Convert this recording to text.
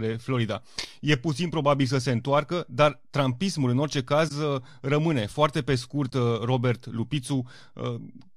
Florida. E puțin probabil să se întoarcă, dar trampismul în orice caz rămâne. Foarte pe scurt, Robert Lupițu,